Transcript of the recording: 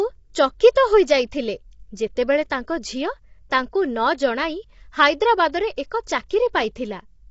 ଚକିତ ହୋଇଯାଇଥିଲେ ଯେତେବେଳେ ତାଙ୍କ ଝିଅ ତାଙ୍କୁ ନଜଣାଇ ହାଇଦ୍ରାବାଦରେ ଏକ ଚାକିରି ପାଇଥିଲା।